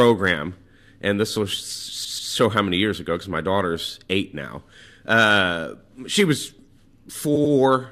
program, and this will show how many years ago because my daughter's eight now. Uh, she was four,